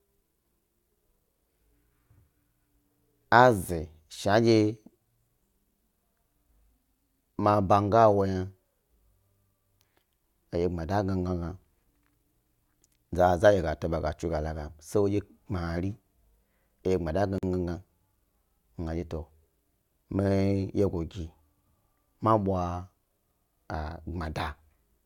a ze shnadye mi ba mi a wo yna hedye gbmada agna mi gna, zaza yiyo ka tsu ga la ga ynam tse wodye gbmari, hedye gbma da agna migna mi ga dye to mi wyegoyi mi gna ma bwa gbmada